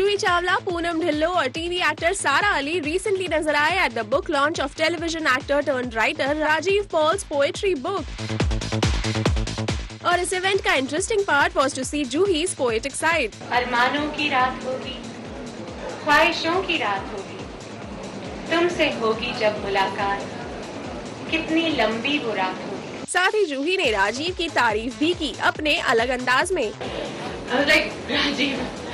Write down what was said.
जूही चावला पूनम ढिल्लो और TV actor सारा Ali recently नजर आए at the book launch of television actor turn writer Rajiv Paul's poetry book और इस इवेंट का interesting part was to see Juhi poetic side अरमानों की रात होगी ख्वाहिशों की रात होगी तुमसे होगी जब मुलाकात कितनी लंबी वो रात होगी साथ ही जूही ने राजीव की तारीफ भी की अपने अलग अंदाज में like, राजीव